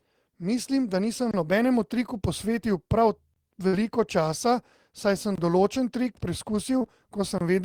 Mislim, da nisem nobenemu triku posvetil prav veliko časa, saj sem določen trik preizkusil, ko sem